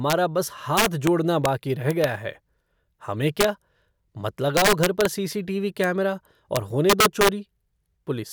हमारा बस हाथ जोड़ना बाकी रह गया है, हमें क्या, मत लगाओ घर पर C C T V camera और होने दो चोरी। पुलिस